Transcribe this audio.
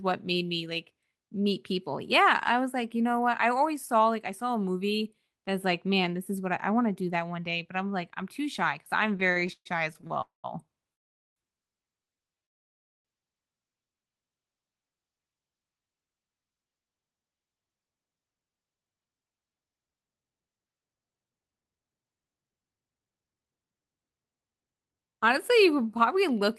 what made me like meet people. Yeah, I was like, you know what? I always saw like I saw a movie that's like, man, this is what I, I want to do that one day. But I'm like, I'm too shy because I'm very shy as well. Honestly, you could probably look